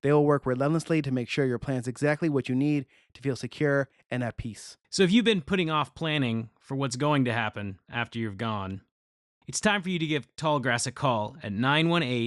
They will work relentlessly to make sure your plan's exactly what you need to feel secure and at peace. So, if you've been putting off planning for what's going to happen after you've gone, it's time for you to give Tallgrass a call at 918